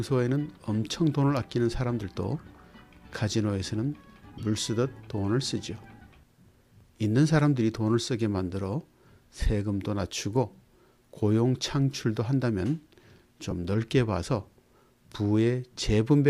평소에는 엄청 돈을 아끼는 사람들도 카지노에서는 물 쓰듯 돈을 쓰죠. 있는 사람들이 돈을 쓰게 만들어 세금도 낮추고 고용 창출도 한다면 좀 넓게 봐서 부의 재분배